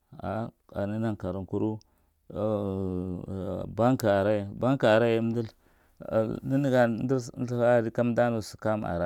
A ka naga nankaroku kuru bank aran ye- bank aran ye dmd kamda sakam are